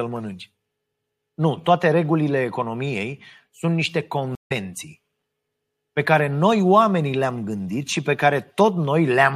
mănânci. Nu, toate regulile economiei sunt niște convenții pe care noi oamenii le-am gândit și pe care tot noi le-am